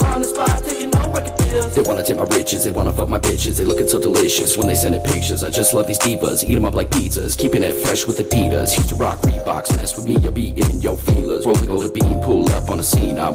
wanna take my riches, they wanna fuck my bitches They lookin' so delicious when they send it pictures I just love these divas, eat them up like pizzas Keeping it fresh with Adidas Used to rock Reeboks, mess with me, you'll be in your feelers Rolling on the beam, pull up on the scene I'm